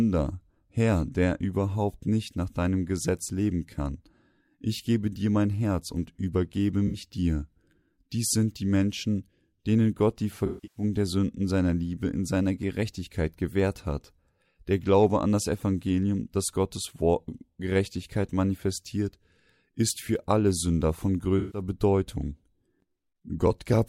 Sünder, Herr, der überhaupt nicht nach deinem Gesetz leben kann. Ich gebe dir mein Herz und übergebe mich dir. Dies sind die Menschen, denen Gott die Vergebung der Sünden seiner Liebe in seiner Gerechtigkeit gewährt hat. Der Glaube an das Evangelium, das Gottes Wort Gerechtigkeit manifestiert, ist für alle Sünder von größter Bedeutung. Gott gab